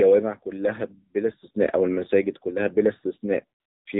الجوامع كلها بلا استثناء او المساجد كلها بلا استثناء فيها